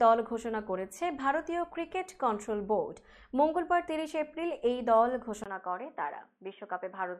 দল ঘোষণা করেছে ভারতীয় ক্রিকেট কন্ট্রোল বোর্ড মঙ্গলবার তিরিশ এপ্রিল এই দল ঘোষণা করে তারা বিশ্বকাপে ভারতকে